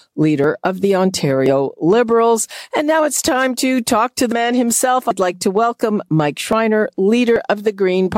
leader of the Ontario Liberals. And now it's time to talk to the man himself. I'd like to welcome Mike Schreiner, leader of the Green